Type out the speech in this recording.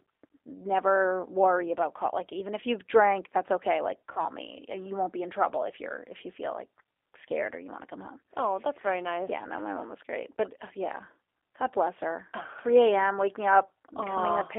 never worry about call like even if you've drank that's okay like call me uh, you won't be in trouble if you're if you feel like scared or you want to come home oh that's very nice yeah no my mom was great but oh, yeah god bless her 3 a.m waking up coming to pick